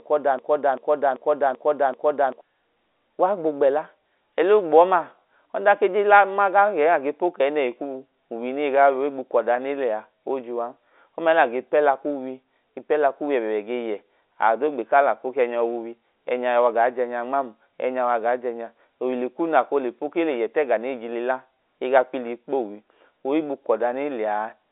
kọda Uwa gbo gbẹla, ẹla ogboọgnaa ọdan keje lan ma ga gen agee po kei nẹhi kunu uwine gaa wi ohigbu kọda ne lẹa ojuwan ọma ya na ge pẹla kuwi ge pela kuwi ẹbẹbẹ ge yẹ adogbe kalo apo kẹnya ọwuwi ẹnya o wa gaa jẹnya nm’aamu ẹnya wa gaa jẹnya ohile kunu akole po ke le yẹ t’ẹga ne jili la egaa kwilii kpo uwi ohigbu kọda ne lẹya